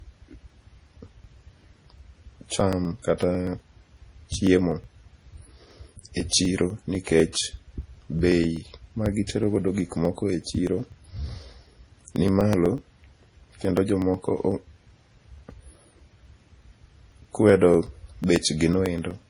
cham kata chiemo e chiro nikech bei magiterogodo gik moko e chiro nimalo kendo jomoko okwedo bechginoend,